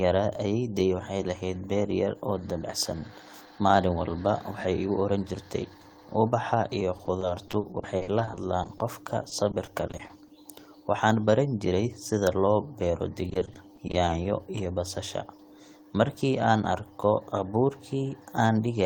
yaraa, ayeeyday waxay lahayd beer yar oo dabacsan. Maalin walba waxay igu oran jirtay, 'Ubaxa iyo khudaartu waxay la hadlaan qofka sabirka leh.' Waxaan baran jiray sida loo beero digir, yaanyo, iyo basasha. Markii aan arko abuurkii aan